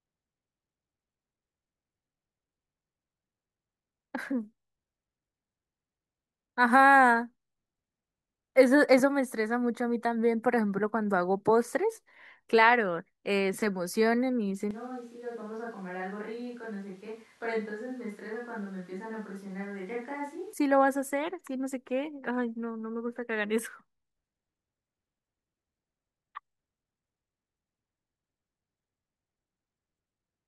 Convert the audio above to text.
Ajá, eso, eso me estresa mucho a mí también, por ejemplo, cuando hago postres, claro, eh, se emocionan y dicen, no, y sí, os vamos a comer algo rico, no sé qué, pero entonces me estresa cuando me empiezan a presionar de, ya casi, sí lo vas a hacer, sí, no sé qué, ay, no, no me gusta que hagan eso.